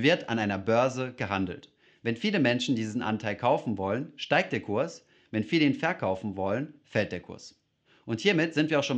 wird an einer Börse gehandelt. Wenn viele Menschen diesen Anteil kaufen wollen, steigt der Kurs, wenn viele ihn verkaufen wollen, fällt der Kurs. Und hiermit sind wir auch schon